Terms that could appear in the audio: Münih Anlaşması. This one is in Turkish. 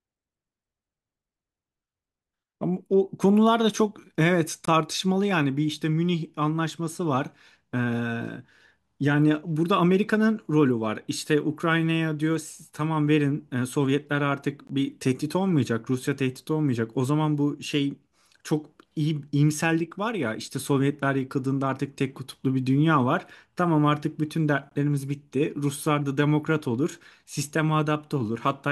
Ama o konular da çok evet tartışmalı yani bir işte Münih Anlaşması var. Ee, yani burada Amerika'nın rolü var. İşte Ukrayna'ya diyor siz tamam verin e, Sovyetler artık bir tehdit olmayacak. Rusya tehdit olmayacak. O zaman bu şey çok iyi iyimserlik var ya işte Sovyetler yıkıldığında artık tek kutuplu bir dünya var. Tamam artık bütün dertlerimiz bitti. Ruslar da demokrat olur. Sisteme adapte olur. Hatta